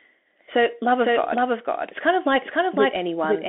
So, love of God. It's kind of like with